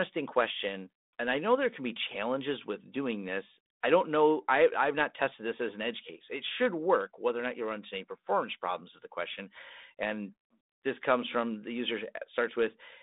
interesting question. And I know there can be challenges with doing this. I don't know. I, I've not tested this as an edge case. It should work. Whether or not you run into any performance problems is the question. And this comes from the user starts with